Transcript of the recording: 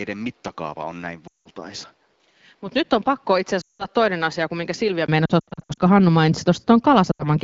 mittakaava on näin valtaisa. Mutta nyt on pakko itse asiassa toinen asia kuin minkä Silvia meinasi ottaa, koska Hannu mainitsi tuosta tuon Kalasataman